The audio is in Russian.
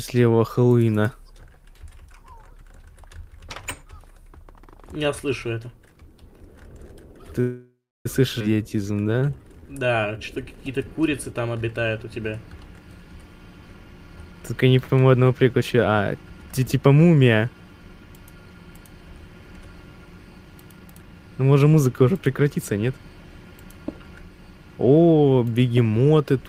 счастливого Хэллоуина. Я слышу это. Ты слышишь идиотизм, да? Да, что какие-то курицы там обитают у тебя. Только не пойму одного прикуча. А, ти типа мумия. Ну, может, музыка уже прекратится, нет? О, бегемоты